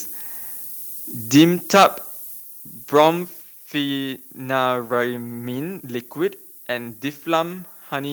Dimetapp Brompheniramine Liquid and Difflam Honey